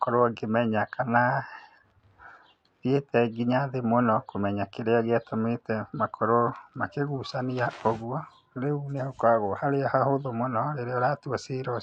gũkorwo ngĩmenya, kana thiĩte nginya thĩ mũno kũmenya kĩrĩa gĩatũmĩte makorwo makĩgucania ũguo. Rĩu nĩ hakoragwo harĩ hahũthũ mũno, rĩrĩa ũratua cira